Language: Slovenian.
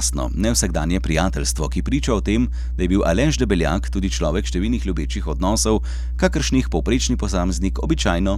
nevsakdanje prijateljstvo, ki priča o tem, da je bil Aleš Debeljak tudi človek številnih ljubečih odnosov, kakršnih povprečni posameznik običajno